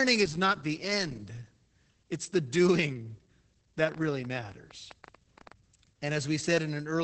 learning is not the end, it's the doing that really matters. And as we said in an